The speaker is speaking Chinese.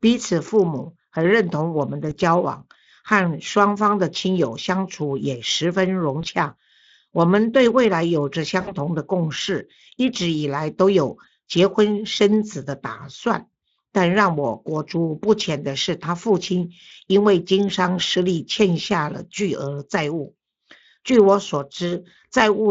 彼此父母很认同我们的交往，和双方的亲友相处也十分融洽。我们对未来有着相同的共识，一直以来都有结婚生子的打算。但让我裹足不前的是，他父亲因为经商失利欠下了巨额债务。据我所知，债务